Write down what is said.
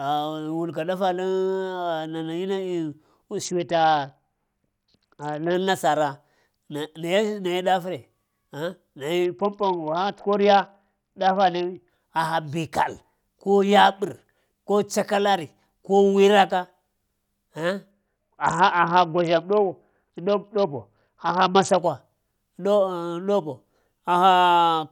ah wur ka ɗafa laŋ nana inna aŋ suwi ta ah laŋ nasara daye, naye ɗaf me, ah naye pumpoŋ gahaŋ təkoriya ɗafa ne mi, haha mbikal ko yaɓər ko tsakalari, ko wiraka, ahŋ aha-aha gwazama ɗow-dow-ɗobo aha masakwa dow-ɗow-ɗobo, haha